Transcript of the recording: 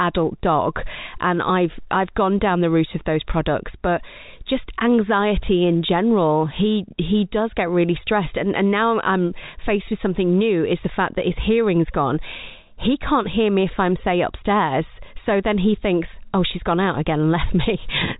adult dog. And I've I've gone down the route of those products, but just anxiety in general, he he does get really stressed, and and now I'm faced with something new: is the fact that his hearing's gone he can't hear me if I'm, say, upstairs. So then he thinks, oh, she's gone out again and left me.